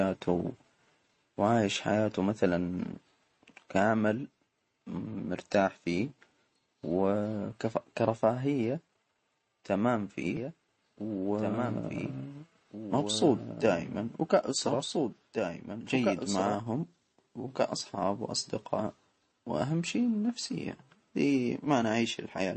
وعايش حياته مثلا كامل، مرتاح فيه، وكف- كرفاهية تمام فيه. و مبسوط دائما وكأسرة. جيد معاهم، وكأصحاب وأصدقاء، وأهم شي النفسية لي ما نعيش الحياة